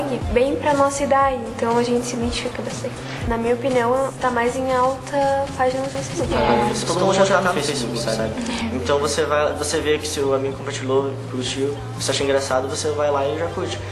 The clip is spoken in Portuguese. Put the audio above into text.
bem pra nossa idade, então a gente se identifica bastante. Na minha opinião, tá mais em alta página no Facebook. É, todo mundo já tá no Facebook, sabe? É. Então você vai, você vê que seu amigo compartilhou, curtiu, você acha engraçado, você vai lá e já curte.